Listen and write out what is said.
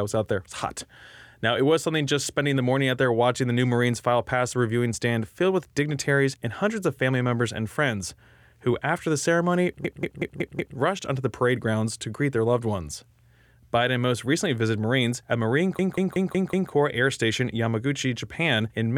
was out there, it's hot. Now, it was something just spending the morning out there watching the new Marines file past the reviewing stand filled with dignitaries and hundreds of family members and friends who, after the ceremony, rushed onto the parade grounds to greet their loved ones. Biden most recently visited Marines at Marine Corps Air Station Yamaguchi, Japan in